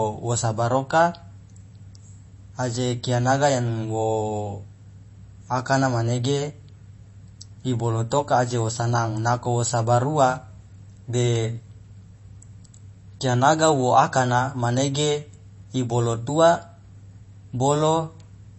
wo sabar oka aje kianaga yang wo akana manege ibolotoka aje wo sanang nako wo sabar uwa de kianaga wo akana manege ibolotuwa bolo